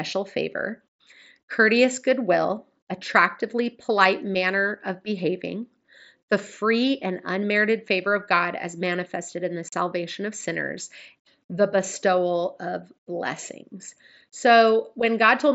favor. Courteous goodwill, attractively polite manner of behaving, the free and unmerited favor of God as manifested in the salvation of sinners, the bestowal of blessings. So, when God told